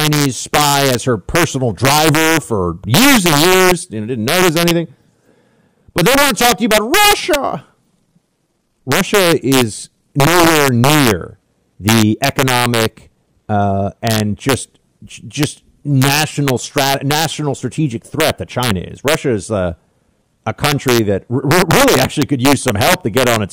Chinese spy as her personal driver for years and years. You know, didn't notice anything. But they want to talk to you about Russia. Russia is nowhere near the economic uh, and just just national strat- national strategic threat that China is. Russia is uh, a country that r- really actually could use some help to get on its